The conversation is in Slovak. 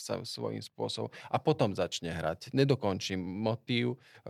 sa svojím spôsobom a potom začne hrať. Nedokončím motív, eh,